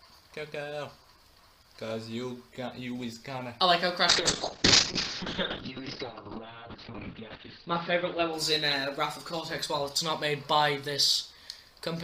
Go go. Cause you got you is gonna. I like how Crash goes. you is gonna ride some bitches. My favourite levels in uh, Wrath of Cortex, while it's not made by this